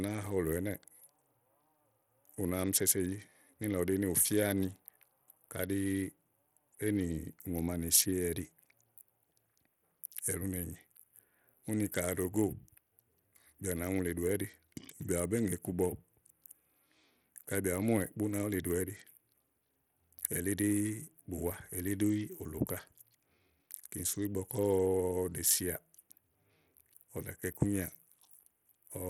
nàáa ha òlò ɛnɛ́ɛ̀ ùŋò ma ɖèe siéyi ɛɖíì elí ú ne nyì úni ka ò òlò góò bìà nà mi wùlì ɖòwɛ ɛ́ɖi bìà bù bé ŋe iku bɔ kayi bìà bùú mùwɛ̀ bú nàá wulì ɖòwɛɛ́ɖi elí ɖí bùwá elí ɖí òlò ká kíni sú ìgbɔ ké ɔwɔ ɖèe sià ɔwɔ ɖàa kɔ ikú nyià,